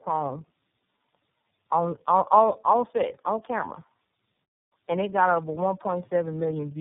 adrenochrome on on on, on set on camera, and it got over 1.7 million